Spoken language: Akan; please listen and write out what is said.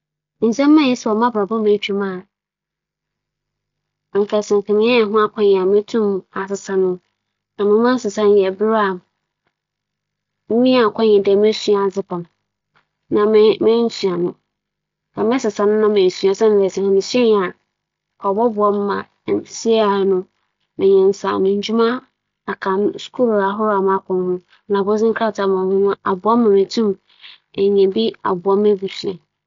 Sɛ mowͻ akwanya dɛ mobͻkͻ me bra a m'abͻ eetwa mu na m'asesa biribi wͻ moho a, nkyɛ dza mebɛyɛ nye dɛ, nkyɛ munntwitwa me tsir ho nngu dɛ mbrɛ m'ayɛ efi mo mboframba ber mu besi ber a mehyɛɛ ase dɛ morobͻ me tsir, nkyɛ seseiara dze mo nhwi ayɛ pii na nkyɛ mutum medze nya ndwuma ahorow pii meyɛ na nkyɛ ͻbɛma moho so ayɛ fɛw dɛ biribi.